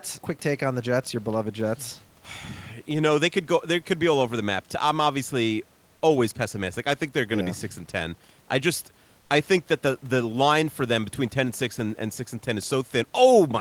Quick take on the Jets. Your beloved Jets. You know they could go. They could be all over the map. I'm obviously always pessimistic. I think they're going to Yeah. be six and ten. I just I think that the the line for them between ten and six and, and six and ten is so thin. Oh my